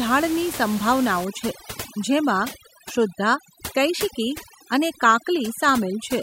ઢાળની સંભાવનાઓ છે, જેમાં શુદ્ધા, કૈશિકી અને કાકલી સામેલ છે.